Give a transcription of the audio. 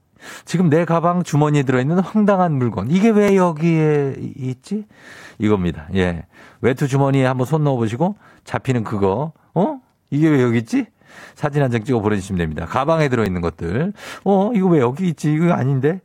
지금 내 가방 주머니에 들어있는 황당한 물건. 이게 왜 여기에 있지? 이겁니다. 예. 외투 주머니에 한번 손 넣어보시고 잡히는 그거. 어? 이게 왜 여기 있지? 사진 한 장 찍어 보내주시면 됩니다. 가방에 들어있는 것들. 어, 이거 왜 여기 있지? 이거 아닌데?